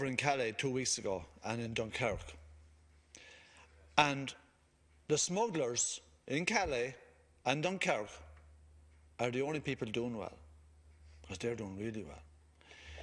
in Calais two weeks ago and in Dunkirk. And the smugglers in Calais and Dunkirk are the only people doing well, because they're doing really well.